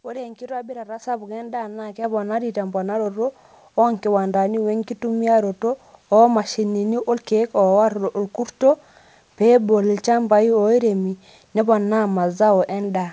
Ore enkitobirata sapuk endaa naa keponari temponaroto oo nkiwandani wenkitumiaroto oo mashinini olkeek oar olkurto pee ebol ilchampai oiremi neponaa mazao endaaa.